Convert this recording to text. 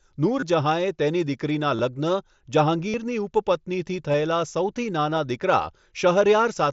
નૂર જહાંએ તેની દીકરીના લગ્ન જહાંગીરની ઉપપત્નીથી થયેલા સૌથી નાના દીકરા શહરયાર